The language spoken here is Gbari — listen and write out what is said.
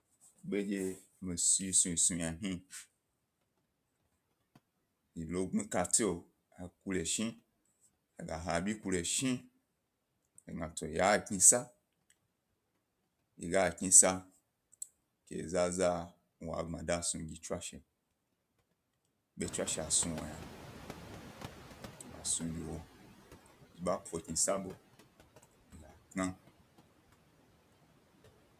bendye yi snu ye snu yna hni, yi lo ggbui, e kate, he kure shini, he ga ha ḃi kure shni, he gna to ya knisa yi ga eknisa ke za za wo gbmada snugi, tswashe, ḃe tswashe snu wo gna, wo snu gi wo, he ḃa po knisa ḃo yi ya kna